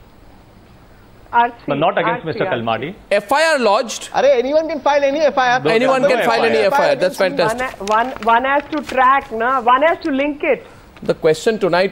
not against r Mr. Kalmadi. FIR lodged. Are anyone can file any FIR. anyone can file any FIR. That's fantastic. One, one, one has to track, na? one has to link it. The question tonight